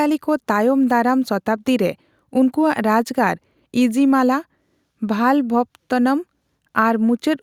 ᱵᱤᱨᱟᱹᱫᱟᱹᱞᱤᱠᱚ ᱛᱟᱭᱚᱢ ᱫᱟᱨᱟᱢ ᱥᱚᱛᱟᱵᱽᱫᱤ ᱨᱮ ᱩᱱᱠᱩᱣᱟᱜ ᱨᱟᱡᱽᱜᱟᱲ ᱤᱡᱤᱢᱟᱞᱟ, ᱵᱷᱟᱞᱵᱷᱚᱯᱚᱛᱛᱱᱚᱢ ᱟᱨ ᱢᱩᱪᱟᱹᱫ